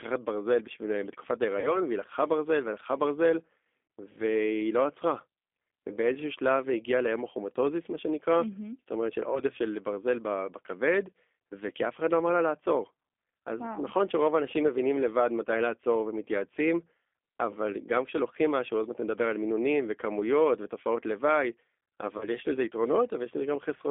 לקחת ברזל בשביל אה, בתקופת ההיריון והיא לקחה ברזל ולקחה ברזל והיא לא עצרה. ובאיזשהו שלב היא הגיעה להמוכומטוזיס מה שנקרא mm-hmm. זאת אומרת של עודף של ברזל בכבד וכי אף אחד לא אמר לה לעצור. אז וואו. נכון שרוב האנשים מבינים לבד מתי לעצור ומתייעצים אבל גם כשלוקחים משהו עוד מעט נדבר על מינונים וכמויות ותופעות לוואי אבל יש לזה יתרונות אבל יש לזה גם חסרונות.